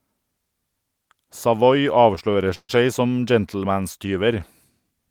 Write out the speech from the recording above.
Savoy avslører seg som gentlemanstyver.